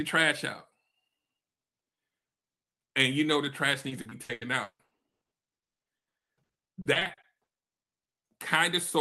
trash out. And you know the trash needs to be taken out. That kind of sort